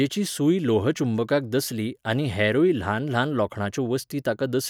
सूय लोहचुंबकाक दसली आनी हेरूय ल्हानल्हान लोखणाच्यो वस्ती ताका दसल्यो.